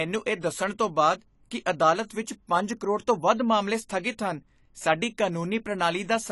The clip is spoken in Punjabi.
ਮੈਨੂੰ ਇਹ ਦੱਸਣ ਤੋਂ ਬਾਅਦ ਕੀ ਅਦਾਲਤ ਵਿੱਚ ਪੰਜ ਕਰੋੜ ਤੋਂ ਵੱਧ ਮਾਮਲੇ ਸਥਗਿਤ ਹਨ, ਸਾਡੀ ਕਾਨੂੰਨੀ ਪ੍ਰਣਾਲੀ ਦਾ